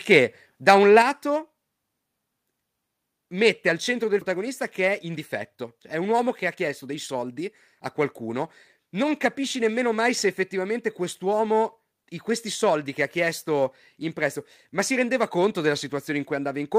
perché da un lato mette al centro del protagonista che è in difetto, è un uomo che ha chiesto dei soldi a qualcuno, non capisci nemmeno mai se effettivamente quest'uomo i, questi soldi che ha chiesto in prestito, ma si rendeva conto della situazione in cui andava